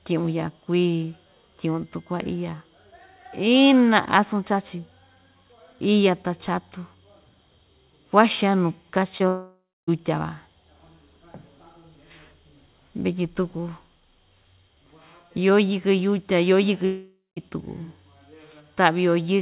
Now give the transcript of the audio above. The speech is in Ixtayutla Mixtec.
tyiꞌun yakui, tyiꞌun tukuaiya ina asɨn chachi, iya ta chatu, kua‑xaan nuu kachi‑yo yutya van, vityin tuku, iyo yɨkɨn yutya iyo yikɨn tuku, taꞌvi‑yo